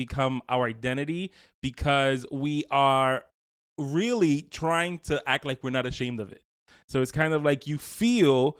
become our identity because we are really trying to act like we're not ashamed of it so it's kind of like you feel